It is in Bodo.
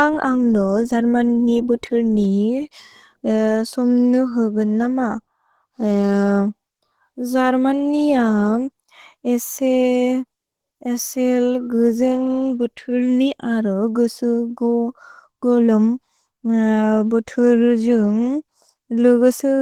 अन्ग्लो अर्मन्नि बुउर्नि सोम्नु ह्ब्न् नमक्। अर्मन्निअ एस्सिल् गुउन्ग् बुउर्नि अरो गुउ गुल्लुम् बुउर् जुन्ग् लुउउ